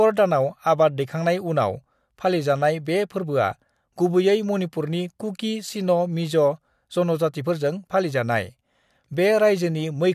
दानाव आबाद दैखांनाय उनाव फालिजानाय बे फोरबोआ गुबैयै मणिपुरनि कुकी-चिन-मिज' जनजातिफोरजों फालिजानाय बे रायजोनि